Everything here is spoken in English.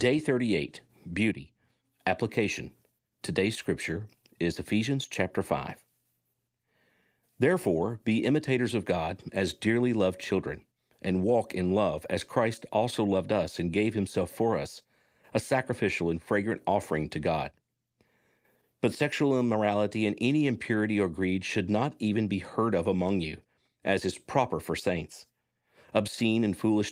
Day 38, Beauty, Application. Today's scripture is Ephesians chapter 5. Therefore, be imitators of God as dearly loved children, and walk in love as Christ also loved us and gave himself for us, a sacrificial and fragrant offering to God. But sexual immorality and any impurity or greed should not even be heard of among you, as is proper for saints Obscene and foolish